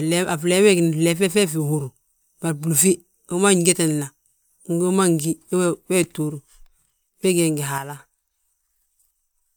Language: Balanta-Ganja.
he a flee ma he gíni flee fe feefi uhúru. Bari blúŧi wi ma ngitilina ngi wi ma ngíyi, wee túur, we gí ye ngi Haala.